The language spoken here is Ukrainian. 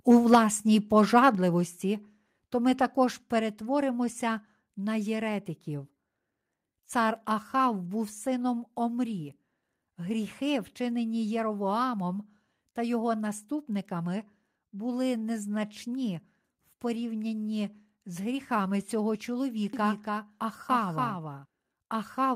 у власній пожадливості, то ми також перетворимося на єретиків. Цар Ахав був сином Омрі, Гріхи, вчинені Єровоамом та його наступниками, були незначні в порівнянні з гріхами цього чоловіка Ахава. Ахав,